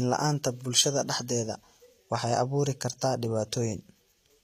la'aanta bulshada dhexdeeda waxay abuuri kartaa dhibaatooyin.